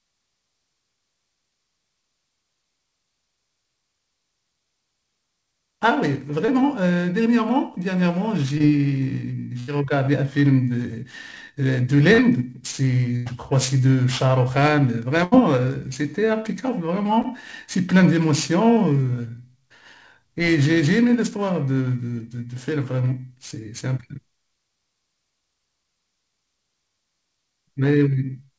Ah oui, vraiment, euh, dernièrement, dernièrement, j'ai j'ai regardé un film de, euh, de l'Inde, c'est, je crois, c'est de Shah Rukh Khan. Vraiment, euh, c'était impeccable, vraiment. C'est plein d'émotions. euh, Et j'ai j'ai aimé l'histoire de, de, de, de faire vraiment. C'est c'est un peu- Oui, oui,